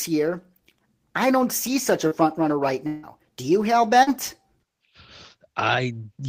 year, I don't see such a frontrunner right now. Do you, Hal Bent? I.